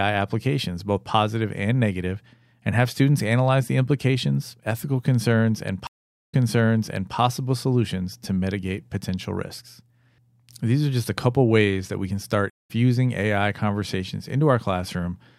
applications, both positive and negative, and have students analyze the implications, ethical concerns, and possible solutions to mitigate potential risks. These are just a couple ways that we can start infusing AI conversations into our classroom